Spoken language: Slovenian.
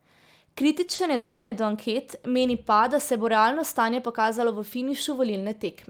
Kritičen je do anket, meni pa, da se bo realno stanje pokazalo v finišu volilne tekme.